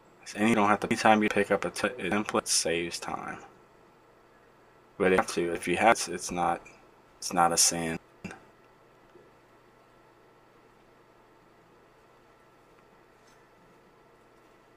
anytime you don't have to pick up a template, it saves time. But if you have to, it's it's not it's not a sin.